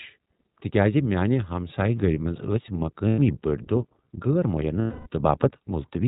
تکیازِ میانِہ ہمسایہ گٔری منٛز ٲسۍ مقٲمی بٔڈۍ دۄہ غیر معینہ مدتباپت ملتوی